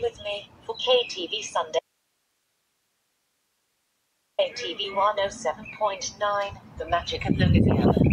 with me for KTV Sunday WKTV 107.9, The Magic of Louisiana.